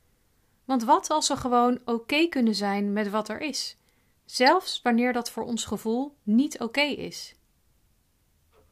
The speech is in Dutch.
Want wat als we gewoon oké kunnen zijn met wat er is, zelfs wanneer dat voor ons gevoel niet oké is?